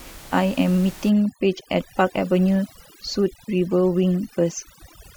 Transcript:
I am meeting Page at Park Avenue Suites River Wing first